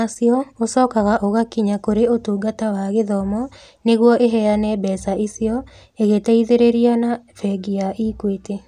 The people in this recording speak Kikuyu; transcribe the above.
macio ũcokaga ũgakinya kũrĩ Ũtungata wa Gĩthomo nĩguo ĩheane mbeca icio, ĩgĩteithĩrĩria na Bengi ya Equity.